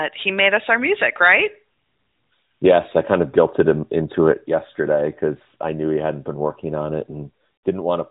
but he made us our music, right? Yes, I kind of guilted him into it yesterday cuz I knew he hadn't been working on it and didn't want to